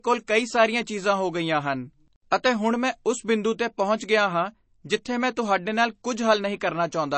ਕੋਲ ਕਈ ਸਾਰੀਆਂ ਚੀਜ਼ਾਂ ਹੋ ਗਈਆਂ ਹਨ ਅਤੇ ਹੁਣ ਮੈਂ ਉਸ ਬਿੰਦੂ 'ਤੇ ਪਹੁੰਚ ਗਿਆ ਹਾਂ ਜਿੱਥੇ ਮੈਂ ਤੁਹਾਡੇ ਨਾਲ ਕੁੱਝ ਹੱਲ ਨਹੀਂ ਕਰਨਾ ਚਾਹੁੰਦਾ